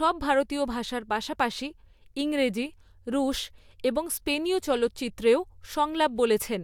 সব ভারতীয় ভাষার পাশাপাশি ইংরেজি, রুশ এবং স্পেনীয় চলচ্চিত্রেও সংলাপ বলেছেন।